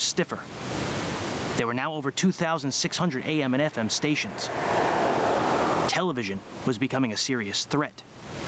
stiffer. There were now over 2,600 AM and FM stations. Television was becoming a serious threat.